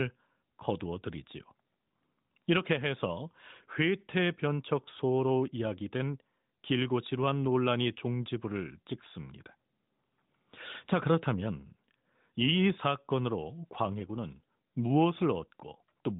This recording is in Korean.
거두어 드리지요. 이렇게 해서 회태 변척소로 이야기된 길고 지루한 논란이 종지부를 찍습니다. 자, 그렇다면 이 사건으로 광해군은 무엇을 얻고 또